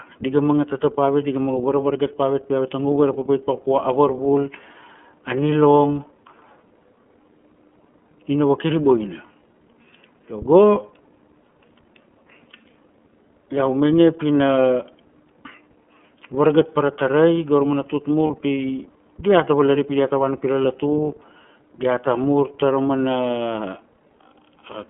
di ga manga tata pa avet di ga manga varavara gar pa avet pi avet ta ngor vue ra papait vakua a varvul, a nilong, ina kir i boina, io go, iau mange pina varagat para tarai gora mana tut mur pi dia ga valaria pi diat ta vana pira lotu, diata mur tara aumana